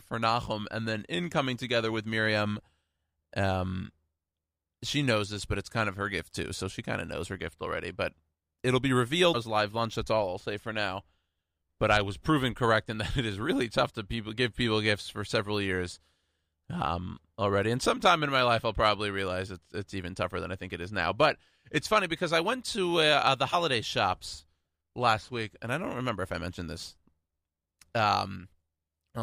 for Nahum. And then in coming together with Miriam, um, she knows this, but it's kind of her gift too. So she kind of knows her gift already. But it'll be revealed live lunch. That's all I'll say for now but I was proven correct in that it is really tough to people give people gifts for several years um, already. And sometime in my life, I'll probably realize it's, it's even tougher than I think it is now. But it's funny because I went to uh, uh, the holiday shops last week, and I don't remember if I mentioned this um, on